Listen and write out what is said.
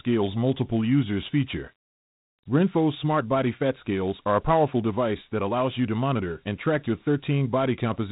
Scales Multiple Users feature. Renpho's Smart Body Fat Scales are a powerful device that allows you to monitor and track your 13 body composition